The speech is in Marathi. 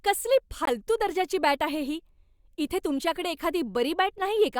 कसली फालतू दर्जाची बॅट आहे ही. इथे तुमच्याकडे एखादी बरी बॅट नाहीये का?